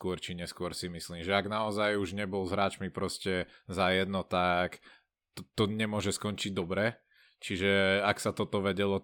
skôr či neskôr si myslím, že ak naozaj už nebol s hráčmi proste za jedno, tak to, to nemôže skončiť dobre Čiže ak sa toto vedelo,